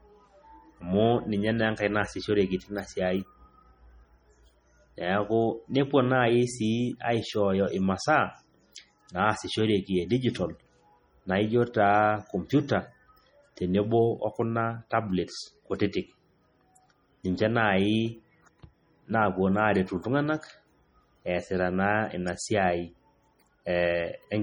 internet amu ninye naa enkae toki naasishoreki teina siai. Neeku nepuo naaji sii aishooyo imasaa naasishoreki e digital naijo taa computer tenebo okuna tablet kutiti. Ninje naai napuo naa aretu iltunganak easita naa ina siai